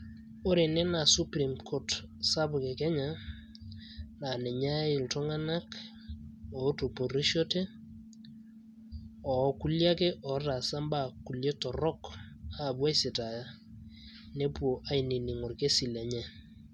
Ore ene naa supreme court sapuk e Kenya , naa ninye eyay iltung'anak ootupurushote ,ookulie ake ootasa kulie baa torok aapuo aisitaaya nepuo ainining orkesi lenye .